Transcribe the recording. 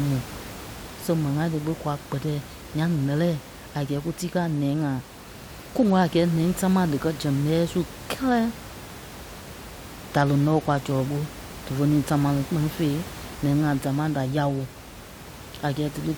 mu. So m̀ɛni ŋai tí ɓé kwa pâi gbɛtɛi ǹyaŋ nɛ́lɛɛi a gɛ́ɛ kú tíi kɛ́ a nɛi ŋai. Kú mo a gɛ́ɛ nɛi támaa díkɛ zɛŋ lɛ́ɛi su kɛ́lɛ, da loŋ nɔ́ ɓé kwa zɔlɔ ɓó dafe niî táma ní kpɛ́ni fêi, nɛi ŋai dámaa da yaoi a gɛ́ɛ dí lí